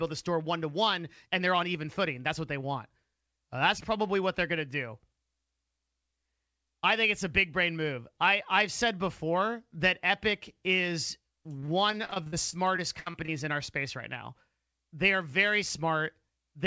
build a store one to one, and they're on even footing. That's what they want. Uh, that's probably what they're going to do. I think it's a big brain move. I, I've said before that Epic is one of the smartest companies in our space right now. They are very smart. They